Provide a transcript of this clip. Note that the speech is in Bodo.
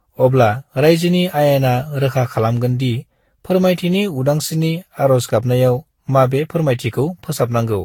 अब्ला रायजोनि आयेना रोखा खालामगोन दि फोरमायथिनि उदांस्रिनि आर'ज गाबनायाव माबे फोरमायथिखौ सोफानांगौ।